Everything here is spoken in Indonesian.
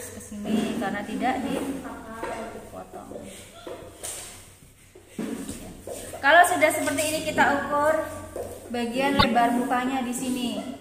ke sini karena tidak di potong. Kalau sudah seperti ini kita ukur bagian lebar mukanya di sini.